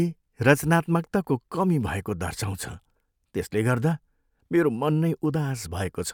रचनात्मकताको कमी भएको दर्शाउँछ त्यसले गर्दा मेरो मन नै उदास भएको